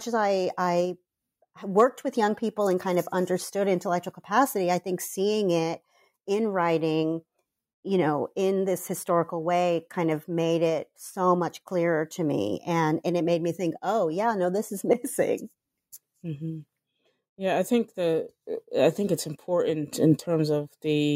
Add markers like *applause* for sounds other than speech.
as I, I worked with young people and kind of understood intellectual capacity, I think seeing it in writing, you know, in this historical way kind of made it so much clearer to me. And, and it made me think, oh, yeah, no, this is *laughs* missing. Mm-hmm. Yeah, I think the uh, I think it's important in terms of the